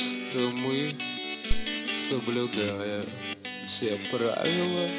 мы, соблюдая все правила